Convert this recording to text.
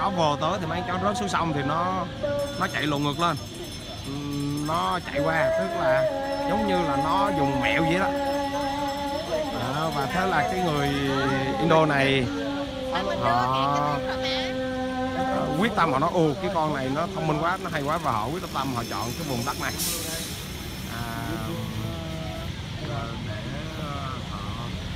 chó vồ tới thì mấy chó rớt xuống sông thì nó nó chạy lùn ngược lên nó chạy qua tức là giống như là nó dùng mẹo vậy đó à, và thế là cái người Indo này họ ờ, quyết tâm họ nó ô cái con này nó thông minh quá nó hay quá và họ quyết tâm họ chọn cái vùng đất này à, để ờ, họ